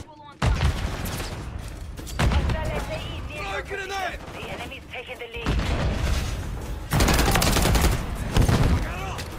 taking the lead.